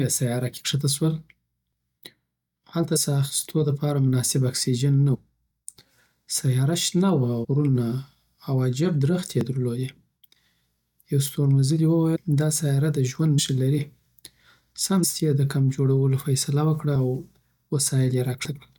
سیاره کې کښته سول. هلته سا اخستو د پاره مناسب اکسیجن نه سیاره شنه وه، غرونه او عجبه درختی ېې درلودې. یوه ستورمزلي وویل، دا سیاره د ژوند نښې لري. سمدستی یی د کمپ جوړولو فیصله وکړه او وسایل یې را کښته کړل.